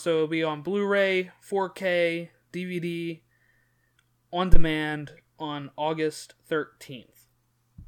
so it'll be on Blu-ray, 4K, DVD, on demand on August 13th.